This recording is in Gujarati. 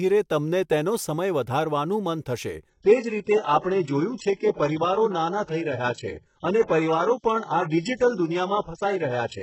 ધીરે તમને તેનો સમય વધારવાનું મન થશે, તે જ રીતે આપણે જોયું છે કે પરિવારો નાના થઈ રહ્યા છે અને પરિવારો પણ આ ડિજિટલ દુનિયામાં ફસાઈ રહ્યા છે.